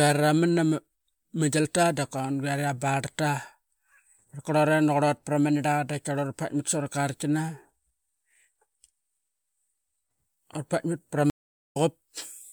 Gialta dakua ngan guari ama barlta. Taqarl krlore na qurlura prama nirlaqa da qaitaqarl ora paitmat sora kartina. Ora paitmat prama luqup